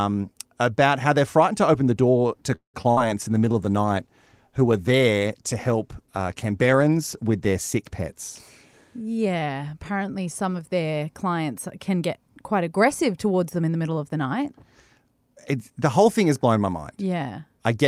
um, about how they're frightened to open the door to clients in the middle of the night who are there to help uh, Canberrans with their sick pets. Yeah, apparently some of their clients can get quite aggressive towards them in the middle of the night. It's, the whole thing has blown my mind. Yeah. I get